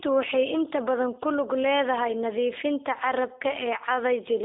waxay inta badan ku lug leedahay nadiifinta carrabka ee caday